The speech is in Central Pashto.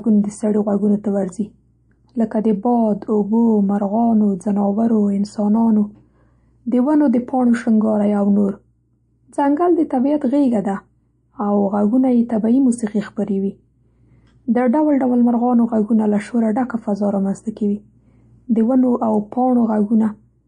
غږونه د سړي غوږونو ته ورځي، لکه د باد، اوبو، مرغانو، ځناورو انسانانو، د ونو د پاڼو شړنګاری او نور. ځنګل د طبیعت غېږ ده او غږونه یې طبیعي موسیقي خپروي. د ډول ډول مرغانو غږونه له شوره ډکه فضاء را منځته کوي. د ونو او پاڼو غږونه